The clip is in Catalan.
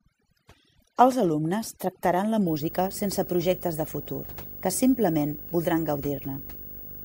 Els alumnes tractaran la música sense projectes de futur, que simplement voldran gaudir-ne.